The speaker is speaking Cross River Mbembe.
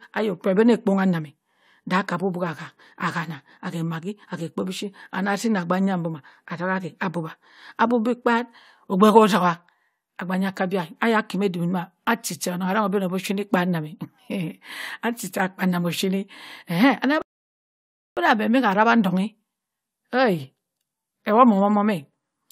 ayok peh bane kpongha nem aka abubugha ageer agah anah ageh maggi ageh ekpo biship anatima agbanya bomma abuwa abuwi ikpat ogbe woh otogha agbanya aka abia akimeh edibi doma achi chee oneng arang moh obene abi osheni kpanem akpenem osheni agbanya kah abia ayok akemi edibi achi chee oneng arangi moh obene abi ashini kpanem eh ana wara benbi hah ara ndoh mmi weh homomomme